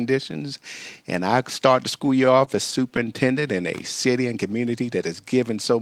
conditions. And I start the school year off as superintendent in a city and community that has given so